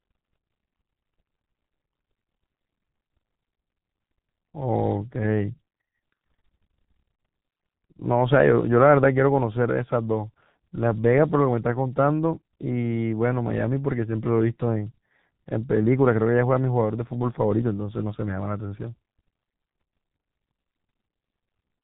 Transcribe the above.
Ok. No, o sea, yo, yo la verdad quiero conocer esas dos. Las Vegas por lo que me estás contando y bueno, Miami porque siempre lo he visto en, en películas. Creo que ya juega mi jugador de fútbol favorito, entonces no se me llama la atención.